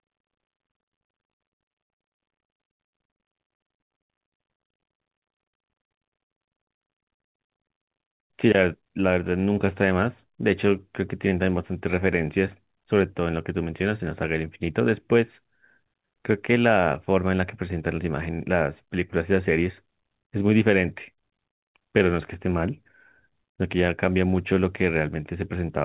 Sí, la, la verdad nunca está de más. De hecho, creo que tienen también bastantes referencias, sobre todo en lo que tú mencionas, en la saga del infinito. Después, creo que la forma en la que presentan las imágenes, las películas y las series es muy diferente. pero no es que esté mal, sino que ya cambia mucho lo que realmente se presentaba